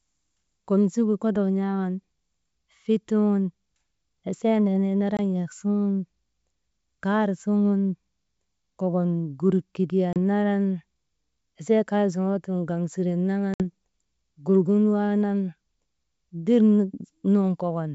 komsigu kodoo n̰aaman fit suŋun esee nenee naran yak suŋun kaar suŋun kokon gurik kidiyan naran esee kaar zoŋoo tiŋgu gaŋ sigen naŋan gurik gin waanan dil nun kokon.